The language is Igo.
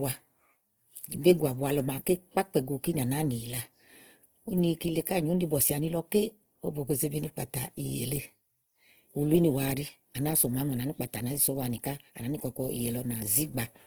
ábua bégù àbua le búá màaké kpàkpɛ̀go úni kínì à nàáa nì yila. úni kile ká nyòo úni ɖi bɔ̀sì àni lɔ ké bògòzè be ni kpàtà ìyè lèe ulu ínìwà ɛ́ɛɖí à nàáa so màámi à nàá ni kpàtà à nàá zi sòo màámi ká à nàá nì kɔkɔ ìyè lɔ mà zí gbàa